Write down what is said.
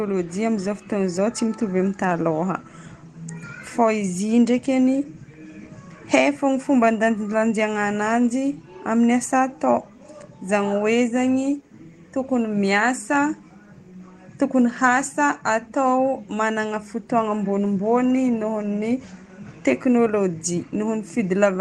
teknôlôjia amin'izao fotoana izao tsy mitovy amin'ny taloha. Fô izy ndraikiny, hay fô ny fomba andanjalanjana ananjy amin'ny asa atao. Zany hoe zegny, tokony miasa- tokony asa atao magnana fotoana ambonimbony noho ny teknôlôjia, noho ny fidolavan-tegna,